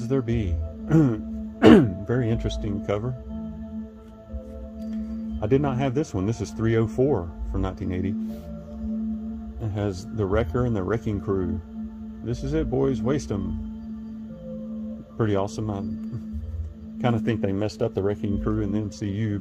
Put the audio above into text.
there be. Very interesting cover. I did not have this one. This is 304 from 1980. It has the wrecker and the wrecking crew. This is it, boys. Waste them pretty awesome. I kind of think they messed up the Wrecking Crew in the MCU,